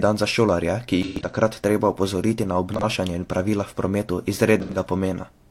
dan za šolarje, ki jih je takrat treba opozoriti na obnašanje in pravila v prometu, izrednega pomena.